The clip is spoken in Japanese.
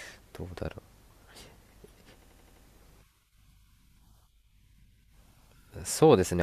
どうだろう。そうですね。